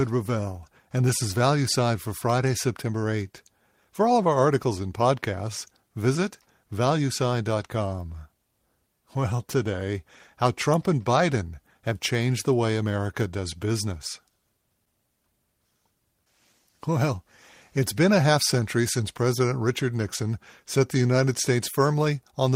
Ravel, and this is ValueSide for Friday, September 8. For all of our articles and podcasts, visit valueside.com. Well, today, how Trump and Biden have changed the way America does business. Well, it's been a half century since President Richard Nixon set the United States firmly on the